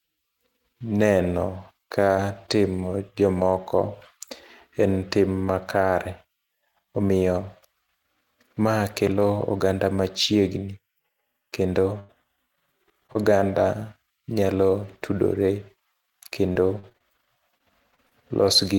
neno ka timo jomoko en tim makare. Omiyo, ma kelo oganda machiegni, kendo oganda nyalo tudore, kendo loso gik